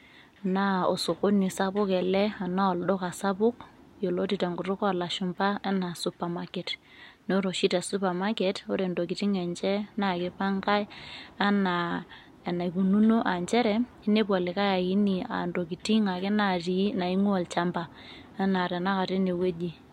naa osokoni sapuk ele anaa olduka sapuk yioloti tenkutuk olashumaba anaa supermarket naa ore oshi tesupermarket naa ore ntokitin enche naa kipankae enaa enaikununo aanchere inepu olikae aini aantokitin ake naatii naingwaa olchamba anaa tenakata enewueji